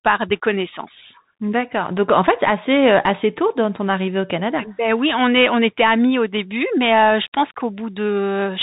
par des connaissances. D'accord. Donc en fait assez euh, assez tôt on est arrivé au Canada. Ben oui, on est on était amis au début, mais euh, je pense qu'au bout de je